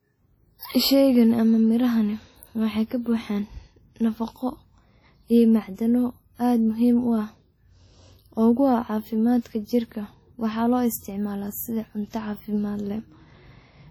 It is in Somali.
Shaygan ama mirahan waxaa kabuxa nafaqo iyo macdano aad muhiim u ah oo kuwa cafimaadka jirka waxaa lo isticmala sida cunta cafimad leh.